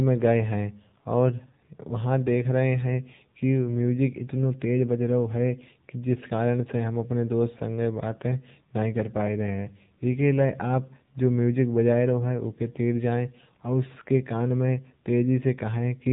में गए हैं और वहाँ देख रहे हैं। कि म्यूजिक इतना तेज बज रहा है। कि जिस कारण से हम अपने दोस्त के साथ बातें नहीं कर पा रहे हैं। इसलिए आप जो म्यूजिक बजाते रहे हैं। उसके पास जाकर उनके कान में तेज से कहिन कि